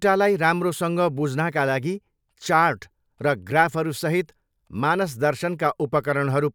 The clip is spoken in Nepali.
डेटालाई राम्रोसँग बुझ्नाका लागि चार्ट र ग्राफहरूसहित मानसदर्शनका उपकरणहरू